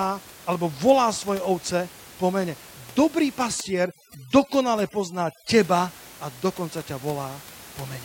alebo volá svoje ovce po mene. Dobrý pastier dokonale pozná teba a dokonca ťa volá po mene.